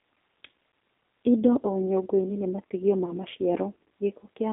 Indo o nyũngũ -inĩ nĩ matigio ma maciaro, gĩko kĩa